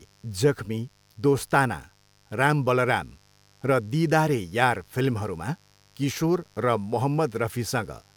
जख्मी, दोस्ताना, राम बलराम र दिदार ए यार फिल्महरूमा किशोर र मोहम्मद रफीसँग